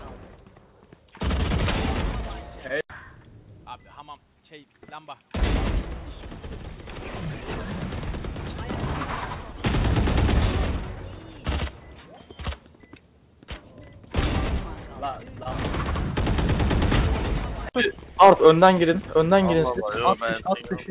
Abi hamam şey lamba. Art önden girin. Önden girin Allah siz. Allah, At ben dışı,